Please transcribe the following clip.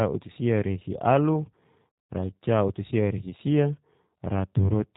Racautualuresialu, racautualuresisia, rautusia.